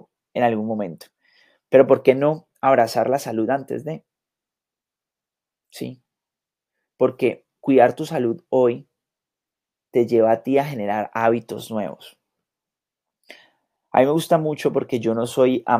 en algún momento. Pero ¿por qué no abrazar la salud antes de? ¿sí? Porque cuidar tu salud hoy te lleva a ti a generar hábitos nuevos. A mí me gusta mucho porque yo no soy